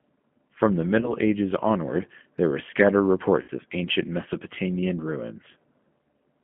From the Middle Ages onward, there were scattered reports of ancient Mesopotamian ruins.